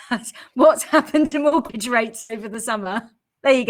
has what's happened to mortgage rates over the summer? There you